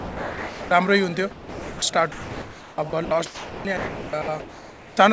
win राम्रै हुन्थ्यो good start हुन्थ्यो अब लस्ट भन्दा पनि आई थिङ्क सानो